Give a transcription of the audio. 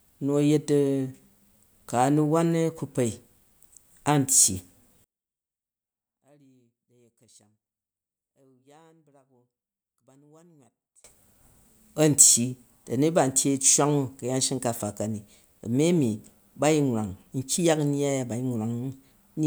nu a yet, uu a nu wan upakpai an tyyi a yyu na yet kanham, ayaan brak o, ku ba nu wom nywat an tyyi dani di ban tyyei acecwong u kayaten hnunkafa kam a mi ami bayin wrang nkyang yak nnyai a ban yin wrang nyi